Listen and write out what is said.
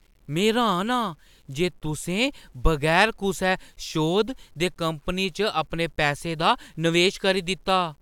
में र्‌हान आं जे तुसें बगैर कुसै शोध दे कंपनी च अपने पैसे दा नवेश करी दित्ता।